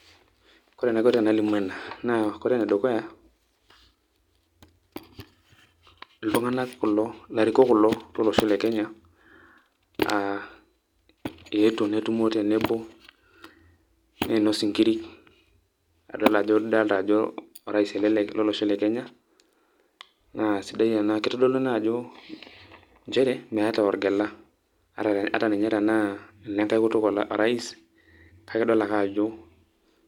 Ore enaiko te nalimu ena naa ore enedukuya ilarikok kulo lolosho le Kenya, eetuo netumo tenebo nainos inkirik nidolita ajo orais ele lolosho le kenya naa sidai ena, kitodolu naa ajo nchere meeta orgela ata ninya te naa olenkae kutuk orais kake idol ake ajo